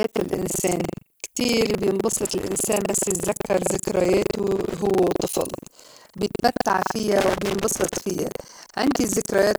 الإنسان كتير بينبسط الإنسان بس يتزكّر زكرياتو هوّ وطفُل بيتمتّع فيا وبينبسط فيا عندي زِكريات